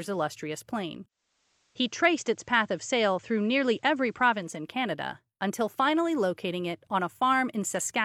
illustrious plane. He traced its path of sale through nearly every province in Canada until finally locating it on a farm in